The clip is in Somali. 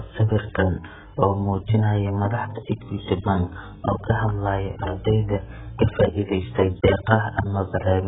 sawirkan oo muujinaya madaxda Equity Bank oo ka hadlayo ardayda ka faa’iideystay deeqaha ama